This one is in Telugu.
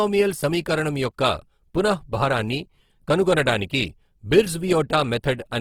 సమీకరణం యొక్క పునః భారాన్ని కనుగొనడానికి బిర్జ్ వియెటా మెథడ్